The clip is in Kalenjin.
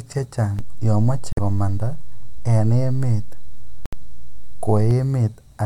chechang yomoche komanda en emet kwoo emet